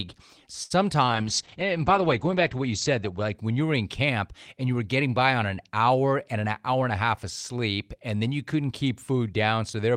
sometimes, and by the way, going back to what you said, that like when you were in camp and you were getting by on an hour and an hour and a half of sleep, and then you couldn't keep food down, so